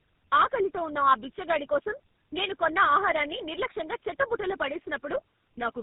ఆకలితో ఉన్న ఆ బిచ్చగాడి కోసం నేను కొన్న ఆహారాన్ని నిర్లక్ష్యంగా చెత్తబుట్టలో పడేసినప్పుడు నాకు